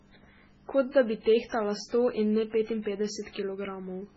Kot da bi tehtala sto in ne petinpetdeset kilogramov.